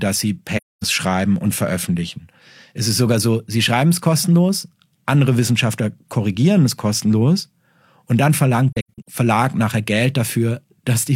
dass sie Papers schreiben und veröffentlichen. Es ist sogar so, sie schreiben es kostenlos, andere Wissenschaftler korrigieren es kostenlos und dann verlangt der Verlag nachher Geld dafür, dass die